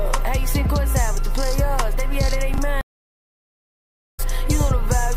up. How you sitting courtside with the players? They be out of they mind You know the vibes,